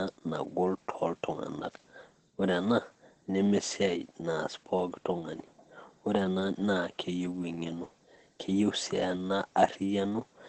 nagol tooltunganak, ore enna neme esiia naas pooki tungani, ore ena naa keyieu eng'eno, keyieu sii ena enariyiano